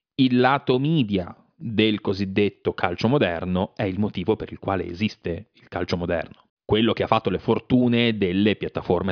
il lato media del cosiddetto calcio moderno è il motivo per il quale esiste il calcio moderno quello che ha fatto le fortune delle piattaforme